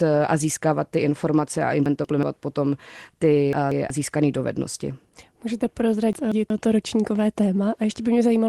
uh, a získávat ty informace a implementovat potom ty uh, získané dovednosti. Můžete prozradit eh, to ročníkové téma a ještě by mě zajímalo,